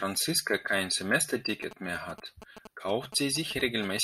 Franziska kein Semesterticket mehr hat, kauft sie sich regelmäßig